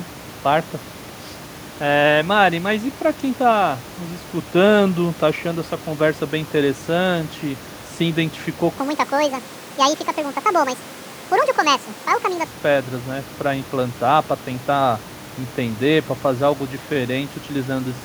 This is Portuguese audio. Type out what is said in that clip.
parta. É, Mari, mas e para quem está nos escutando, está achando essa conversa bem interessante, se identificou com muita coisa, e aí fica a pergunta: tá bom, mas por onde eu começo? Qual é o caminho das pedras, né, para implantar, para tentar entender, para fazer algo diferente utilizando